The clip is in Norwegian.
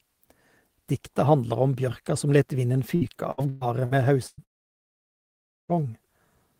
Diktet handlar om bjørka som let vinden fyka avgarde med haustblada